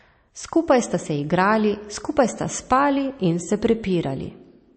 Skupaj sta se igrali, skupaj sta spali in se prepirali.